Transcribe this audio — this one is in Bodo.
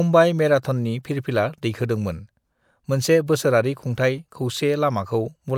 मुंबाइ मेराथननि फिरफिला दैखोदोंमोन, मोनसे बोसोरारि खुंथाय खौसे लामाखौ